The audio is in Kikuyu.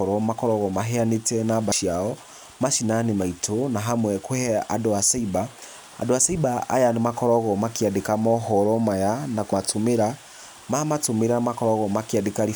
makoragwo maheanĩte namba ciao macinani maitũ na hamwe kũhe andũ a cyber. Andũ a cyber aya nĩmakoragwo makĩandĩka mohoro maya na kũmatũmĩra. Mamatũmĩra makoragwo makĩandĩka